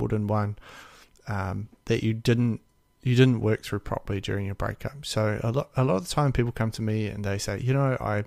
in one um, that you didn't you didn't work through properly during your breakup. So a lot a lot of the time people come to me and they say, you know, I